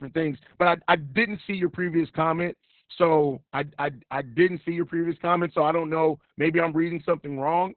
things. But I, I didn't see your previous comment, so I, I I didn't see your previous comment, so I don't know. Maybe I'm reading something wrong